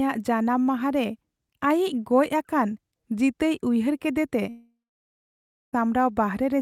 ᱟᱭᱟᱜ ᱡᱟᱱᱟᱢ ᱢᱟᱦᱟ ᱨᱮ ᱟᱹᱭᱤᱡ ᱜᱚᱡ ᱟᱠᱟᱱ ᱡᱤᱛᱟᱹᱭ ᱩᱭᱦᱟᱹᱨ ᱠᱮᱫᱮᱛᱮ ᱥᱟᱢᱲᱟᱣ ᱵᱟᱦᱨᱮ ᱨᱮ